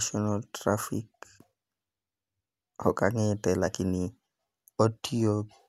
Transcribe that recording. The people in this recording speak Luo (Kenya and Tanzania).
national traffic, ok ang'eye te lakini otiyo